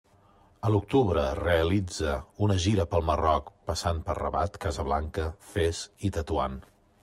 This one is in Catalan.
A l'octubre realitza una gira pel Marroc, passant per Rabat, Casablanca, Fes i Tetuan.